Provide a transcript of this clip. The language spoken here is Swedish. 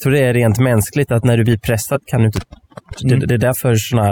tror det är rent mänskligt att när du blir pressad kan du inte Mm. Det, det, är därför sådana